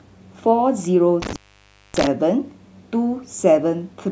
four zero seven two seven